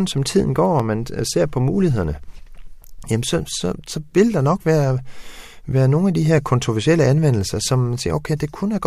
som tiden går, og man øh, ser på mulighederne, jamen så, så, så vil der nok være, være nogle af de her kontroversielle anvendelser, som man siger, okay, det kunne da